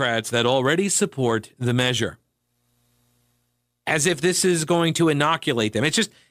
that already support the measure as if this is going to inoculate them it's just